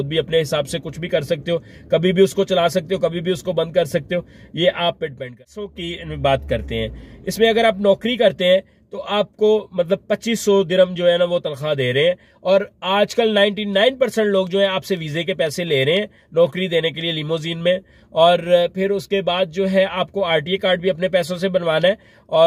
खुद भी अपने हिसाब से कुछ भी कर सकते हो कभी भी उसको चला सकते हो कभी भी उसको बंद कर सकते हो ये आप पे डिपेंड कर सो की बात करते हैं इसमें अगर आप नौकरी करते हैं तो आपको मतलब 2500 दिरम जो है ना वो तनख्वाह दे रहे हैं और आजकल 99 परसेंट लोग जो है आपसे वीज़े के पैसे ले रहे हैं नौकरी देने के लिए लिमोजीन में और फिर उसके बाद जो है आपको आरटीए कार्ड भी अपने पैसों से बनवाना है